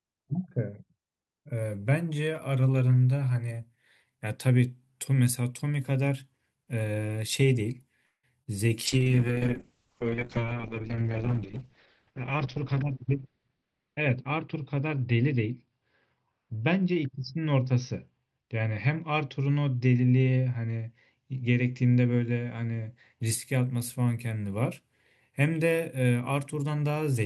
Ee, bence aralarında hani Ya tabii to, mesela Tommy kadar e, şey değil. Zeki ve öyle karar alabilen bir adam değil. E, Arthur kadar değil evet Arthur kadar deli değil. Bence ikisinin ortası. Yani hem Arthur'un o deliliği hani gerektiğinde böyle hani riske atması falan kendi var. Hem de e, Arthur'dan daha